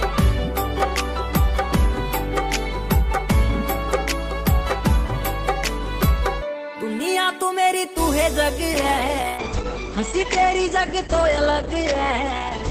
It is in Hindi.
दुनिया तू तो मेरी तू है जग है हंसी तेरी जग तो अलग है